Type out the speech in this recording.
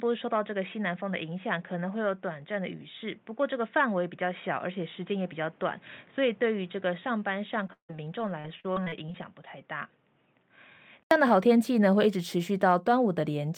部受到这个西南风的影响，可能会有短暂的雨势，不过这个范围比较小，而且时间也比较短，所以对于这个上班上课的民众来说呢，影响不太大。这样的好天气呢，会一直持续到端午的连